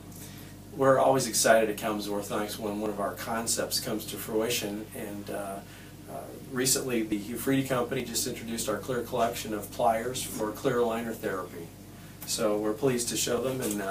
We're always excited at Calms Orthodontics when one of our concepts comes to fruition, and uh, uh, recently the Hu-Friedy Company just introduced our clear collection of pliers for clear aligner therapy. So we're pleased to show them, and